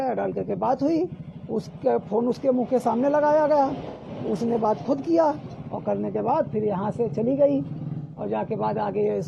गया डायल करके बात हुई उसके फ़ोन उसके मुँह के सामने लगाया गया उसने बात खुद किया और करने के बाद फिर यहाँ से चली गई और जाके बाद आगे